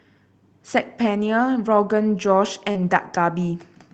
Saag Paneer Rogan Josh and Dak Galbi